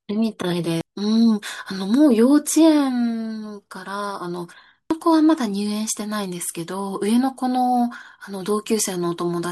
てみたいでうん。あの、もう幼稚園から、あの、の子はまだ入園してないんですけど、上の子の、あの、同級生のお友